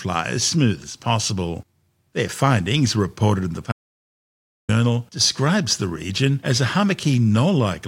as smooth as possible. Their findings, reported in the Planetary Journal, describes the region as a hummocky knoll-like